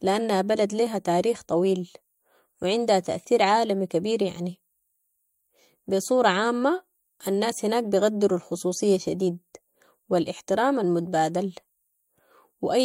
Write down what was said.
لأنها بلد ليها تاريخ طويل وعندها تأثير عالمي كبير يعني، بصورة عامة الناس هناك بيقدروا الخصوصية شديد والاحترام المتبادل واي